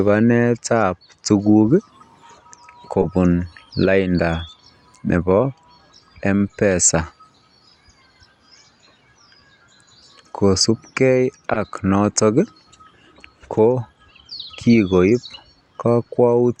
libanetab tukuk kobun lainda neb mpesa, kosubke ak noton ko kikoib kokwoutik